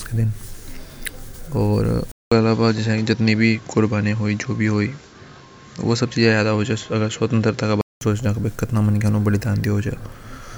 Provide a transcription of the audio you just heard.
ऊके अलावा जाती भी कुर्बानियां हुई की कटरा मानकीय ने बलिदान दियो च